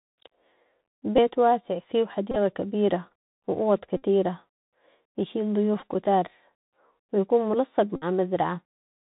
بيت واسع فيهو حديقه كبيره و اوض كتيرة، بيشيل ضيوف كتار و يكون ملصق مع مزرعة.